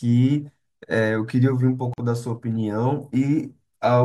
que é, eu queria ouvir um pouco da sua opinião e a